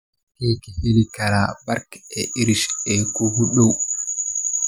xagee ka heli karaa baarka irish ee kuugu dhow